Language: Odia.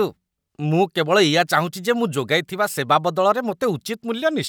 ମୁଁ କେବଳ ଏଇୟା ଚାହୁଁଛି ଯେ ମୁଁ ଯୋଗାଇଥିବା ସେବା ବଦଳରେ ମୋତେ ଉଚିତ ମୂଲ୍ୟ